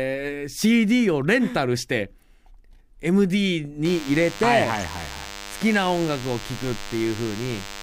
CD をレンタルして MD に入れて好きな音楽を聴くっていう風に